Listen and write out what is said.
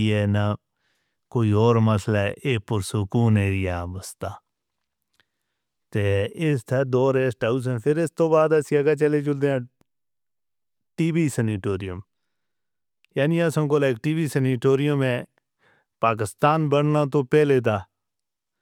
ہے، نہ کوئی اور مسئلہ ہے، ایہ پرسکون رہ آبستا، تے ایہ ستھا دو ریسٹ ہاؤس ہیں، پھر اس تو بعد اسی آگا چلے جاندے ہیں ٹی وی سنٹوریم، یعنی آسنگ کول ایک ٹی وی سنٹوریم ہے، پاکستان بننا تو پہلے دا،